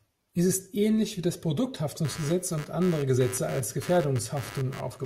Es ist ähnlich wie das Produkthaftungsgesetz und andere Gesetze als Gefährdungshaftung